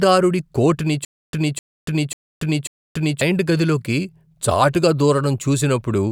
కోటుని client గదిలోకి చాటుగా దూరటం చూసినప్పుడు